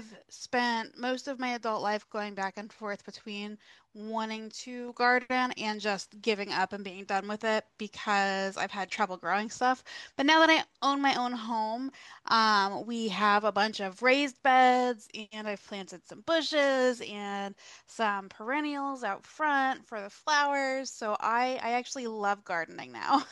spent most of my adult life going back and forth between wanting to garden and just giving up and being done with it because I've had trouble growing stuff. But now that I own my own home, um, we have a bunch of raised beds and I've planted some bushes and some perennials out front for the flowers. So I, I actually love gardening now.